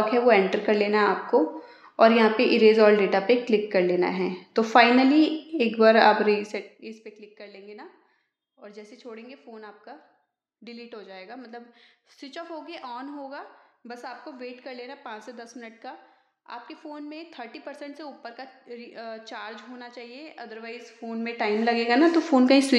है वो एंटर कर लेना है आपको और यहाँ पे इरेज ऑल डेटा पे क्लिक कर लेना है तो फाइनली एक बार आप रीसेट इस पर क्लिक कर लेंगे ना और जैसे छोड़ेंगे फ़ोन आपका डिलीट हो जाएगा मतलब स्विच ऑफ होगी ऑन होगा बस आपको वेट कर लेना पाँच से दस मिनट का आपके फ़ोन में थर्टी परसेंट से ऊपर का चार्ज होना चाहिए अदरवाइज़ फ़ोन में टाइम लगेगा ना तो फ़ोन कहीं स्विच